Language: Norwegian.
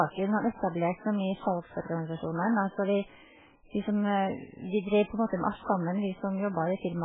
var ikke nåm etablert noe mye salgsorganisasjoner enda, så vi vi som vi dreiv på en måte med alt sammen, vi som jobba i det firmaet,